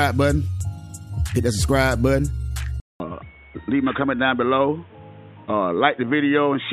button. Hit that subscribe button. Uh, Leave my comment down below. Uh, like the video and